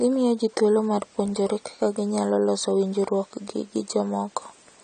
Gimiyo ji thuolo mar puonjore kaka ginyalo loso winjruokgi gi jomoko.